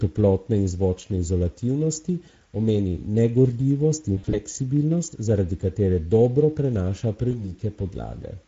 toplotne in zvočne izolativnosti omeni negorljivost in fleksibilnost, zaradi katere dobro prenaša premike podlage.